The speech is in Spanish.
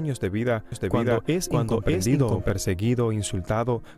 años de vida, cuando es incomprendido, perseguido, insultado,